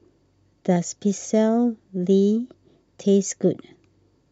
does Pecel Lele taste good